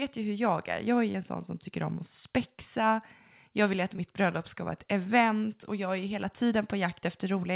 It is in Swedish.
vet ju hur jag är, jag är en sån som tycker om att spexa, jag vill att mitt bröllop ska vara ett event och jag är hela tiden på jakt efter roliga